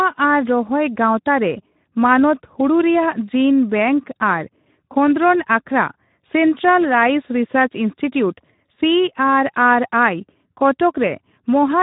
ᱟᱨ ᱨᱚᱦᱚᱭ ᱜᱟᱣᱛᱟ ᱨᱮ ᱢᱟᱱᱚᱛ ᱦᱚᱲᱩ ᱨᱮᱭᱟᱜ ᱡᱤᱱ ᱵᱮᱝᱠ ᱟᱨ ᱠᱷᱚᱸᱫᱽᱨᱚᱫᱽ ᱟᱠᱷᱲᱟ Central Rice Research Institute (C ᱹ ᱟᱨ ᱹ ᱟᱨ ᱹ ᱟᱭ) ᱠᱚᱴᱚᱠ ᱫᱚ ᱢᱟᱦᱟᱱᱟᱹᱭ